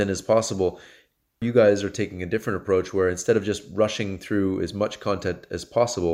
as possible. You guys are taking a different approach where instead of just rushing through as much content as possible,